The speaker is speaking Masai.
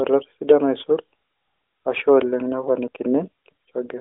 Lakwetak sidani aisul, ashe oleng, neponiki Kipichoge.